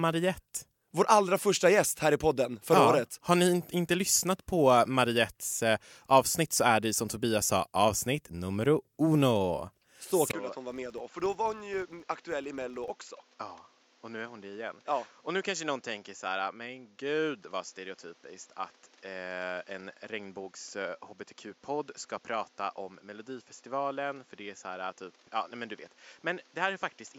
Mariette vår allra första gäst här i podden förra ja. året. Har ni inte lyssnat på Mariettes eh, avsnitt så är det som Tobias sa, avsnitt nummer uno. Så, så, kul att hon var med då, för då var hon ju aktuell i mello också. Ja och nu är hon det igen. Ja. Och nu kanske någon tänker så här: men gud vad stereotypiskt att eh, en regnbågs eh, hbtq-podd ska prata om melodifestivalen för det är så här typ, ja nej, men du vet. Men det här är faktiskt